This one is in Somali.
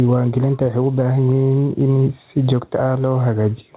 diiwaangelinta waxay u baahan yihiin in si joogto ah loo hagaajiyo.